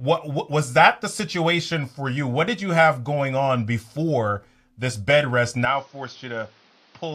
what, what was that the situation for you? What did you have going on before this bed rest now forced you to pull